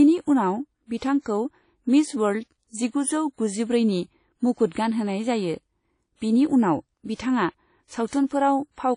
बिनि उनाव बिथांखौ मिस वर्ल्द जिगुजौ गुजिब्रैनि मुकुट गानहोनाय जायो, बिनि उनाव बिथाङा सावथुनफोराव फाव